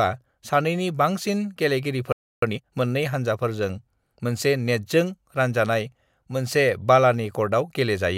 सानैनि बांसिन गेलेगिरिफोरनि मोन्नै हानजाफोरजों मोनसे नेटजों रानजानाय मोनसे बालानि कर्टाव गेले